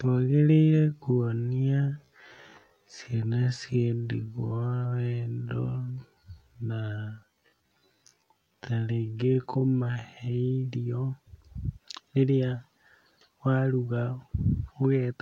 Twagĩrĩire kuonia ciana cia ndigwa wendo na ta rĩngĩ kũmahe irio rĩrĩa waruga ũgeta